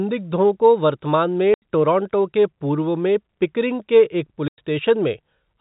संदिग्धों को वर्तमान में टोरंटो के पूर्व में पिकरिंग के एक पुलिस स्टेशन में